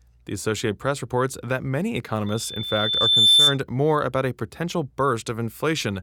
The Associated Press reports that many economists, in fact, are concerned more about a potential burst of inflation